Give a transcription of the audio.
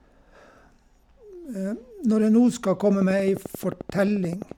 Når jeg nå skal komme med ei fortelling.